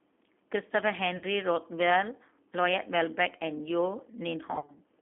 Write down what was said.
Christopher Henry Rothwell Lloyd Valberg and Yeo Ning Hong